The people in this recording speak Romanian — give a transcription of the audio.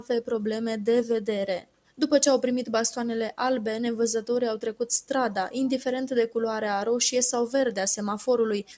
probleme de vedere. După ce au primit bastoanele albe, nevăzătorii au trecut strada, indiferent de culoarea roșie sau verde a semaforului,